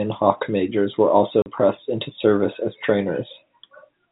Hawk Majors were also pressed into service as trainers.